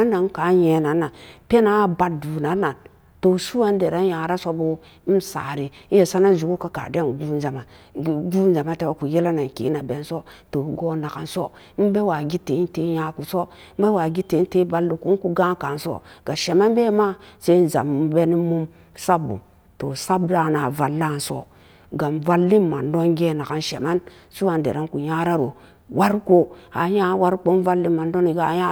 nan ka e yee nan pen-nan a bat dunan to su'uwan daran yara sobo e sari e masaren no jukikaran gu'a jaman gujamente ga ku yelin nen e'a binso toh gun nakenso e bewa ge te e teyakoso a bewa gite e te valle kunoku ga'a kaso ga senen ba ma sai jami guanammum sat bum toh sat dan na valla so ga an valle mandon ge naken semen su'uwandaran ku nya wariko, a yan wariko a wariko e valle mandonniga ma